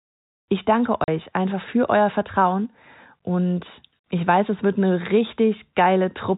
ich danke euch einfach für euer Vertrauen und ich weiß, es wird eine richtig geile Truppe,